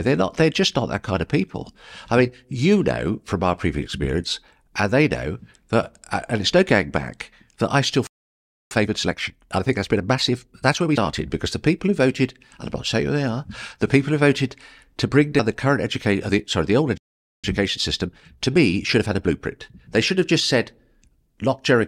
They're not. They're just not that kind of people. I mean, you know from our previous experience, and they know that, uh, and it's no going back that I still favoured selection. And I think that's been a massive. That's where we started because the people who voted, and I'm not saying who they are, the people who voted to bring down the current education, uh, sorry, the old education system, to me should have had a blueprint. They should have just said, lock Jericho